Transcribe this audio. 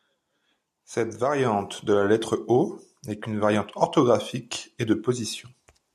Cette variante de la lettre O n'est qu'une variante orthographique et de position.